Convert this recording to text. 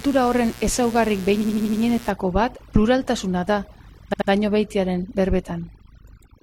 kultura horren ezaugarri behinenetako bat pluraltasuna da, Dañobeitiaren berbetan.